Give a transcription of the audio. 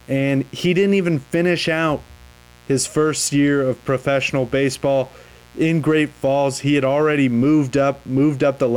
and he didn't even finish out his first year of professional baseball in Great Falls. He had already moved up, moved up the